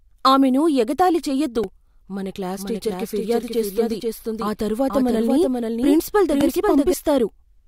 ఆమెను ఎగతాళి చేయొద్దు. మన క్లాస్ టీచర్కి ఫిర్యాదు చేస్తుంది, ఆ తర్వాత మనల్ని ప్రిన్సిపాల్ దగ్గరికి పంపిస్తారు.